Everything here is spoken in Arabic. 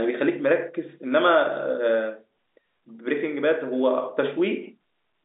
بيخليك مركز انما آه، بريكنج باد هو تشويق